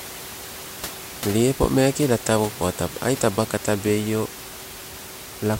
Lepomeke latawoko, taba ai tabakabeio